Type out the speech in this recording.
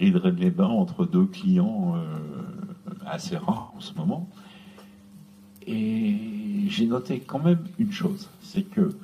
de Rennes-les-Bains entre deux clients euh, assez rares en ce moment. Et j'ai noté quand même une chose, c'est que